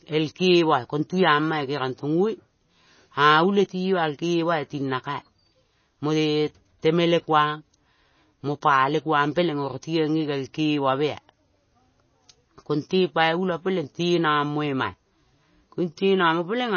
el keroea kongtuamaea keriong tong oea ea ule tivael kevoea ting nakaea moe temelekuang mo pale kuang peleng oro tingenge ngel kerovea. Kong tepoiulo peleng te nong moemaea. Koing le nongmo pelengea